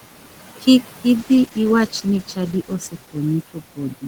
Kik idhi iwach ni chadi osekonyi to podi.